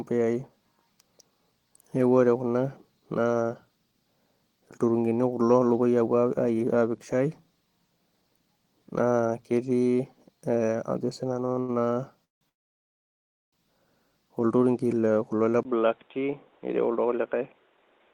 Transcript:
mpuyai ,neeku ore Kuna naa lturungini kulo loopoi apik shaai ,naa ketioi naa ajo sii nanu olturunki leblak ti, netii kuldo kulikae naa ore duo enatoki sidai oleng